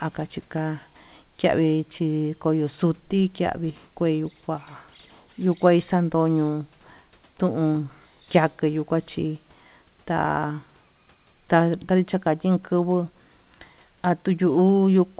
vaka chika chavichi koyo xutikia kueyuu kua yuu kuei xandonió, ton yakii yuu kua chi ta tayichaka yin kubuu atuu yuu yuu kua